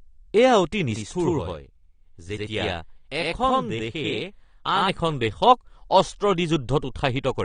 এয়া অতি নিষ্ঠুৰ হয় যেতিয়া এখন দেশে আন এখন দেশক অস্ত্ৰ দি যুদ্ধক উৎসাহিত